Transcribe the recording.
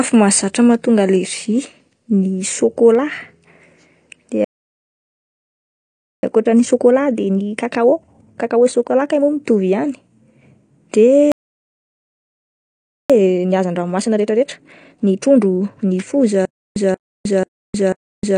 mahazatra mahatonga alerzia ny sôkôla, de akotran'ny sôkôla de ny kakaô, kakaô sy sôkôla kay mo mitovy ihany, de ny hazan-dranomasina retraretra ny trondro, ny foza,